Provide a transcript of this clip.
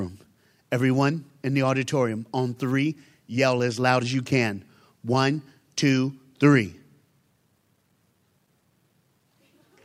room. Everyone in the auditorium, on three, yell as loud as you can. One, two, three.